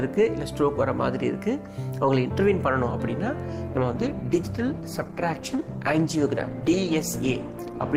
வந்திருக்கு இல்லை ஸ்ட்ரோக் வர மாதிரி இருக்குது அவங்களை இன்டர்வியூன் பண்ணணும் அப்படின்னா நம்ம வந்து டிஜிட்டல் சப்ட்ராக்ஷன் ஆன்ஜியோகிராம் டிஎஸ்ஏ